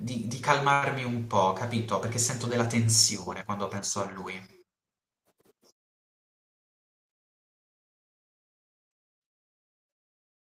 di di calmarmi un po', capito, perché sento della tensione quando penso a lui.